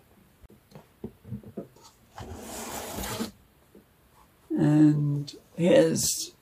And here's